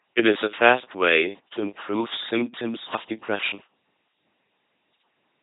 It is a fast way to improve symptoms of depression.